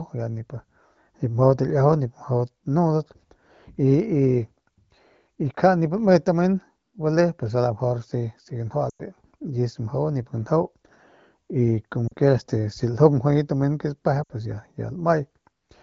nip mjau talijau nip mjau nudat y y kja nip lame tamen bale a lo mejor si ganjual biu nkis mjau nip ganjau y como quiera si laljung juay biu tamen ke paje pues ya lamay